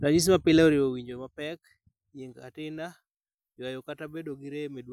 Ranyisi mapile oriwo winjo pek, yieng atinda, ywayo kata bedo gi rem e